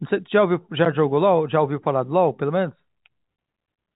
Não sei, tu já ouviu, já jogou LOL? Já ouviu falar do LOL, pelo menos?